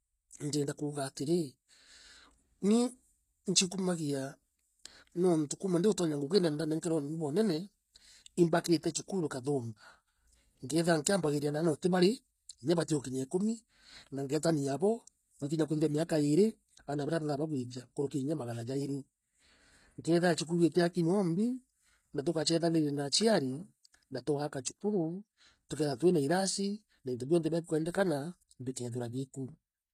ndienda kuuga atirii ni nchikumanja nontu kuma ndiutonya ngugire ndanenkerwe unene imbakite cukuru kathumba nkeethaira nkiambaigiria ne aana batiri inya batiukinya ikumi na ngeetania abo twikinya kuthiria miaka iiri aana baria bakeethira bagwitia kinya nkuruki ya magana jairi. Nkeethia cukuru itiaki nombi na tukateethaniria na aciari na tugaaka cukuru tukeethira ra twina irasi ra inti bionthe bira bikwendekana bikeethira buku.